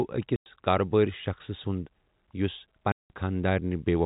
اَکس کارٕبٲرِ شخصہٕ سُنٛد یُس پنٛنہِ خانٛدارِنہٕ بےٚ